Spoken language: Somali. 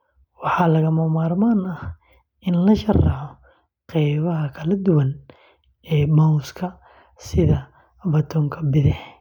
waxaa lagama maarmaan ah in la sharxo qeybaha kala duwan ee mouska sida batoonka bidix,